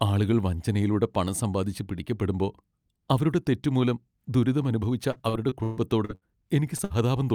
ആളുകൾ വഞ്ചനയിലൂടെ പണം സമ്പാദിച്ച് പിടിക്കപ്പെടുമ്പോ, അവരുടെ തെറ്റു മൂലം ദുരിതമനുഭവിച്ച അവരുടെ കുടുംബത്തോട് എനിക്ക് സഹതാപം